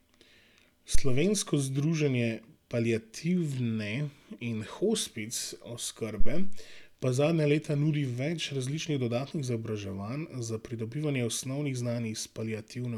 Slovensko združenje paliativne in hospic oskrbe pa zadnja leta nudi več različnih dodatnih izobraževanj za pridobivanje osnovnih znanj iz paliativne